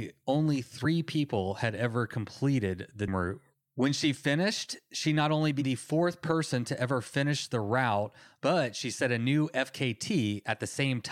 only three people had ever completed the route. When she finished, she not only the fourth person to ever finish the route, but she set a new FKT at the same